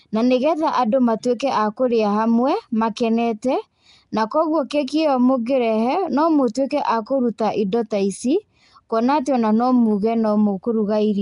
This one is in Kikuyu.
na nĩgetha andũ matuĩke a kũrĩa hamwe, makenete, na koguo keki ĩyo mũngĩrehe, no mũtuĩke a kũruta indo ta ici, kuona atĩ no mũge no mũkũruga